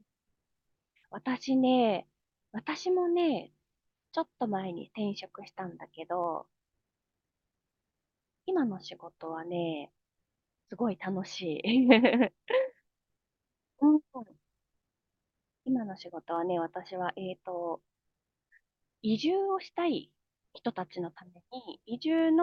私ね、私もね、ちょっと前に転職したんだけど、今の仕事はね、すごい楽しい。うん今の仕事はね、私は、えっと、移住をしたい人たちのために、移住